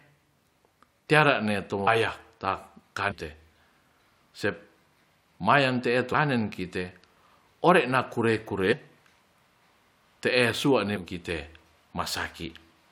tiara ne to mawaya ta kanen kite sep mayan te'e to kanen kite ore no one na kure-kure te'e suane kite masaki